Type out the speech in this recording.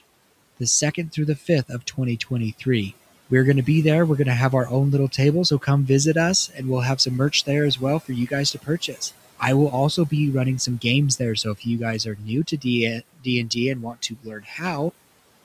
the 2nd through the 5th of 2023. We're going to be there. We're going to have our own little table. So come visit us and we'll have some merch there as well for you guys to purchase. I will also be running some games there. So if you guys are new to D&D and want to learn how, will